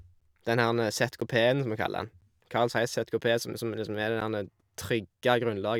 den herre ZKP-en, som vi kaller han, Carl Zeiss ZKP, som som er liksom er det derre trygge grunnlaget